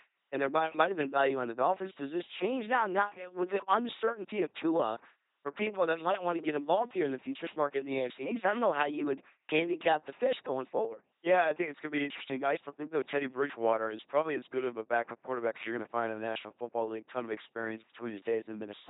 and there might, might have been value on the Dolphins. Does this change now not with the uncertainty of Tua for people that might want to get involved here in the futures market in the AFC East? I don't know how you would handicap the fish going forward. Yeah, I think it's going to be interesting. I still think, though, Teddy Bridgewater is probably as good of a backup quarterback as you're going to find in the National Football League. Ton of experience between his days in Minnesota